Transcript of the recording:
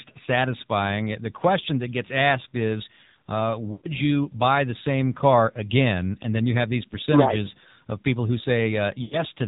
satisfying, the question that gets asked is uh, would you buy the same car again? And then you have these percentages right. of people who say uh, yes to